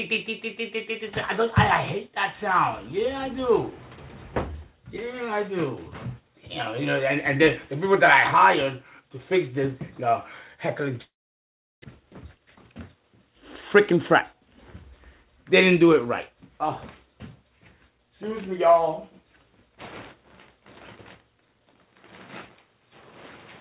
I, don't, I, I hate that sound. Yeah, I do. Yeah, I do. You know, you know and, and then the people that I hired to fix this, you know, heckling freaking frat. They didn't do it right. Oh, excuse me, y'all.